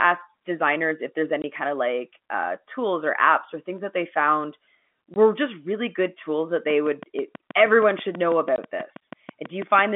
ask designers if there's any kind of like uh, tools or apps or things that they found were just really good tools that they would, it, everyone should know about this. And do you find